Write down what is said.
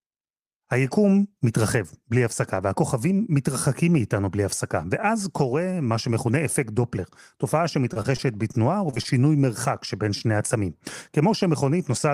היקום מתרחב בלי הפסקה והכוכבים מתרחקים מאיתנו בלי הפסקה ואז קורה מה שמכונה אפקט דופלר, תופעה שמתרחשת בתנועה ובשינוי מרחק שבין שני עצמים. כמו שמכונית נוסעת